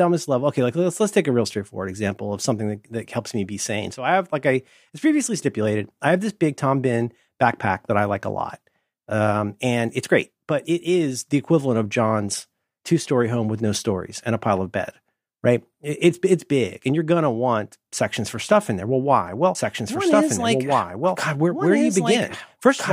dumbest level, okay, like let's let's take a real straightforward example of something that, that helps me be sane. So I have like I as previously stipulated, I have this big Tom Bihn backpack that I like a lot. Um, and it's great, but it is the equivalent of John's two-story home with no stories and a pile of bed right? It's it's big, and you're gonna want sections for stuff in there. Well, why? Well, one is like, God, where where do you begin? First of